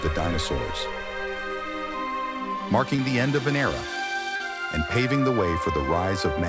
the dinosaurs, marking the end of an era and paving the way for the rise of